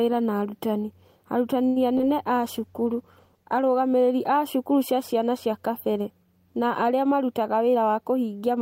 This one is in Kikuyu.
wĩra na arutani, arutani anene a cukuru, arũgamĩrĩri a cukuru cia ciana cia kabere, na arĩa marutaga wĩra wa kũhingia